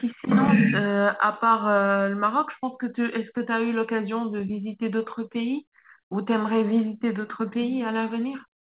sinon, euh, à part euh, le Maroc, je pense que tu est-ce que tu as eu l'occasion de visiter d'autres pays ou t'aimerais visiter d'autres pays à l'avenir?